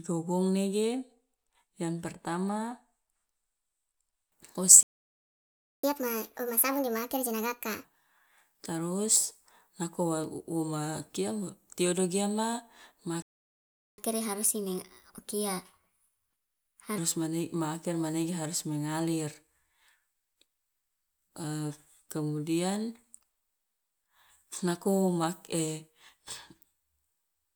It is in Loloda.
gogong nege yang pertama, o siap ma o ma sabun dema akere je nagaka, tarus nako wa wo ma kia tiodo giama ma akere harus i meng o kia harus mane ma akere manege harus mengalir, kemudian nako ma ak